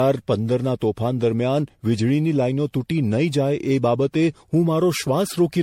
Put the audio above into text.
પંદરના તોફાન દરમિયાન વીજળીની લાઈનો તૂટી નહીં જાય એ બાબતે હું મારો શ્વાસ રોકી